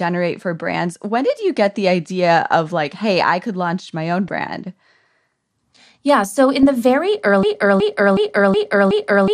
generate for brands. When did you get the idea of like, hey, I could launch my own brand? Yeah. So in the very early